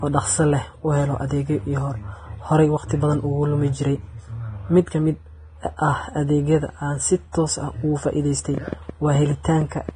oo dhaqso leh u helo adeegyo aan horey waqti badan ugu lumin jiray. Mid ka mid ah adeegyada aan si toos ah uga faa'iideystay waa helitaanka